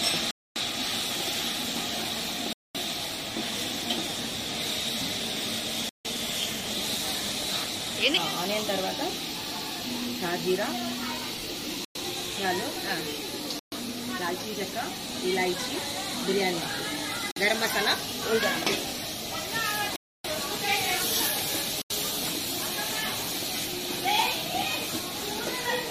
onion తర్వాత షాజీరా చాలు దాల్చిన చెక్క ఇలాచి బిర్యానీ గరం మసాలా ఉల్గరం